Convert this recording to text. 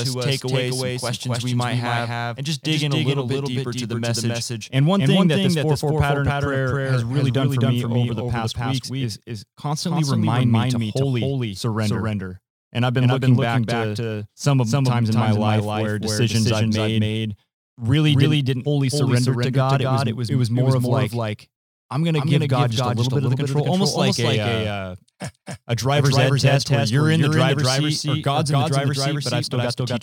to us, takeaways, some questions we might have, and just dig in a little bit deeper to the message. And one thing that this 4 4 pattern of prayer has really done for me over the past weeks is constantly remind me to wholly surrender. And I've been looking back to some times in my life where decisions I've made really didn't wholly surrender to God. It was it was more of like I'm going to give God just a little bit of the control, almost like a uh, a driver's ed test where you're in the driver's seat or God's in the driver's seat, but I've still got